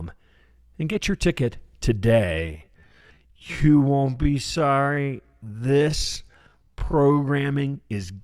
and get your ticket today. You won't be sorry. This programming is